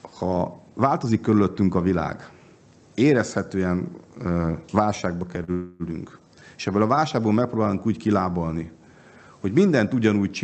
ha változik körülöttünk a világ, érezhetően válságba kerülünk, és ebből a válságból megpróbálunk úgy kilábalni, hogy mindent ugyanúgy